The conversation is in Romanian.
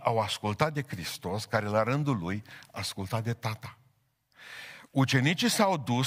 au ascultat de Hristos, care la rândul lui asculta de tata. Ucenicii s-au dus